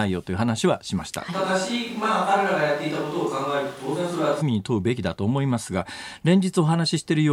いよという話はしました、ただし、まあ、彼らがやっていたことを考えると当然それは罪に問うべきだと思いますが連日お話ししているよ